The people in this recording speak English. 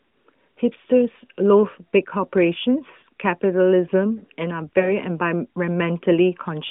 hipsters loath big corporations capitalism and are very environmentally